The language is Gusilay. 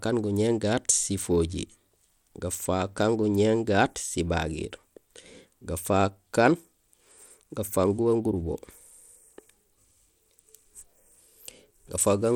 aan guñéén gaat sifojiir, gafaak aan guñéén gaat sibagiir, gafaak bugaan gurubo, gafaak aan